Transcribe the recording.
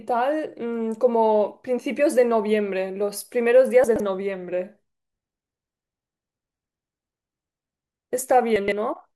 tal, mm, como principios de noviembre, los primeros días de noviembre. Está bien, ¿no?